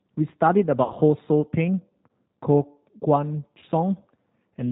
we studied about Ho Sou Ping Koh Guan Song and